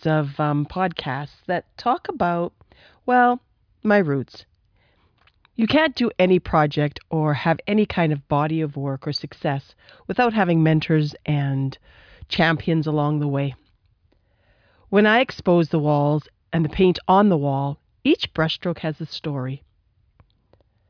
of um, podcasts that talk about, well, my roots. You can't do any project or have any kind of body of work or success without having mentors and champions along the way. When I expose the walls and the paint on the wall, each brushstroke has a story.